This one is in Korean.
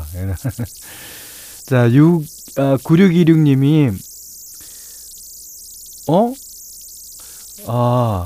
자, 6, 아, 9 6 1 6님이 어? 아,